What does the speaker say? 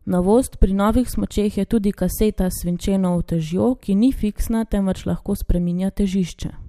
Novost pri novih smučeh je tudi kaseta s svinčeno utežjo, ki ni fiksna, temveč lahko spreminja težišče.